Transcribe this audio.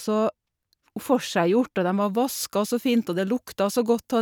så forseggjort og dem var vaska så fint og det lukta så godt tå